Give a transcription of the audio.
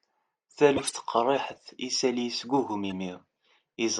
taluft qerriḥet, isalli yesgugum imi, iẓri